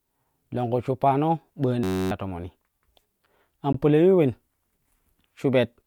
longku shuppano ɓooi sha tomoni an palauui ulen, shubet,